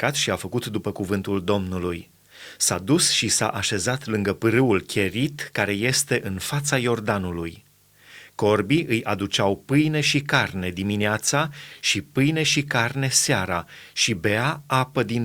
și a făcut după cuvântul Domnului. S-a dus și s-a așezat lângă pârâul Cherit, care este în fața Iordanului. Corbii îi aduceau pâine și carne dimineața și pâine și carne seara și bea apă din